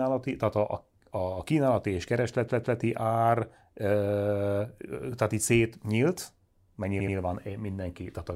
kínálati, tehát a, a kínálati és keresleti ár, tehát itt szétnyílt, mert nyilván eh, mindenki, tehát